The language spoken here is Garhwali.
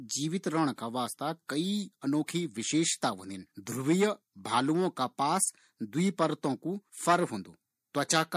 रण का वास्ता कई सारी विशेषता होंदिन, ध्रुवीय भालू का पास द्वी परतो कु फर होन्दु। त्वचा